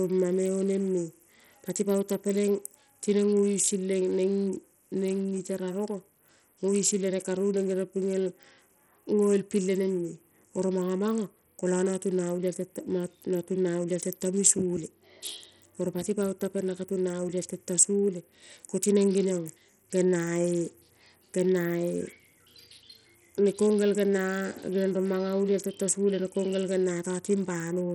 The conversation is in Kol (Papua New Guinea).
ealomeme oneng me. Pati paong tang peleng pati neng ngo nging le neng ngi tera rongo, ngo using le neng karo neng ngeniong ping gel ngoelping leneng me. Oro mongo mongo koio nongo tunga olial tento nongo tunga olial tento mine sole. Oro pati paong tang peleng nang ka tunga olial tento sole, kotineng ngeniongea genae, genae, neng kong gena orong manga olial tento sole gerel gena to ting banopea.